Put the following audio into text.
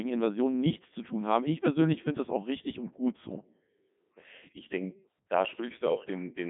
Invasionen nichts zu tun haben. Ich persönlich finde das auch richtig und gut so. Ich denke, da sprichst du auch dem, den